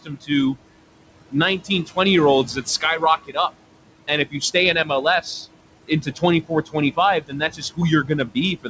to 19, 20 year olds that skyrocket up, and if you stay in MLS into 24 25, then that's just who you're going to be for the rest